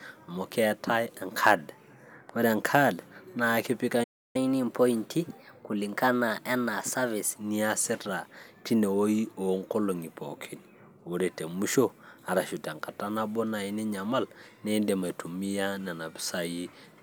amu keetay enkad, ore enkad naa akipikakini impointi kulingana anaa service niasita tine wuoi oonkolong'i pookin ore te musho arashu tenkata nabo nai ninyamal niindim aitumiyia nena pisai